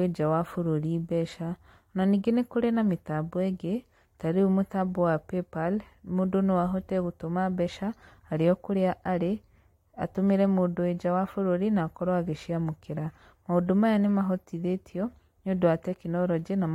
wĩ nja wa bũrũri mbeca. Na ningĩ nĩ kũrĩ na mĩtambo ĩngĩ, tarĩu mũtambo wa Paypal, mũndũ no ahote gũtũma mbeca arĩ o kũrĩa arĩ, atũmĩre mũndũ wĩ nja wa bũrũri na akorwo agĩciamũkĩra. Maũndũ maya nĩmahotithĩtio nĩũndũ wa tekinoronjĩ na